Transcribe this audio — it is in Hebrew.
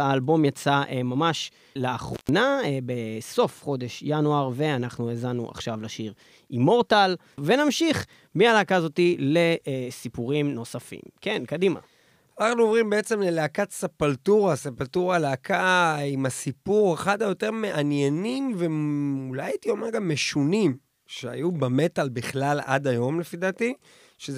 האלבום יצא אה, ממש לאחרונה, אה, בסוף חודש ינואר, ואנחנו האזנו עכשיו לשיר אימורטל, ונמשיך מהלהקה הזאתי לסיפורים נוספים. כן, קדימה. אנחנו עוברים בעצם ללהקת ספלטורה, ספלטורה להקה עם הסיפור, אחד היותר מעניינים ואולי הייתי אומר גם משונים שהיו במטאל בכלל עד היום לפי דעתי, שזה